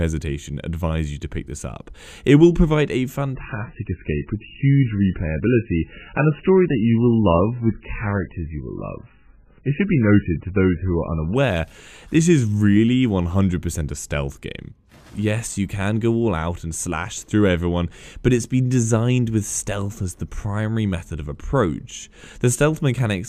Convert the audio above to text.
hesitation, advise you to pick this up. It will provide a fantastic escape with huge replayability and a story that you will love with characters you will love. It should be noted to those who are unaware, this is really 100% a stealth game. Yes, you can go all out and slash through everyone, but it's been designed with stealth as the primary method of approach. The stealth mechanics